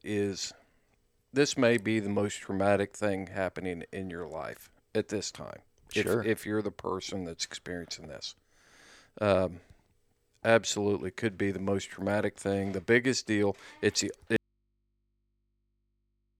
is, this may be the most traumatic thing happening in your life at this time. Sure. If, if you're the person that's experiencing this, um, absolutely could be the most traumatic thing, the biggest deal. It's it's